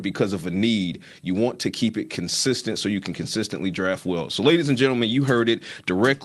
because of a need. You want to keep it consistent so you can consistently draft well. So, ladies and gentlemen, you heard it directly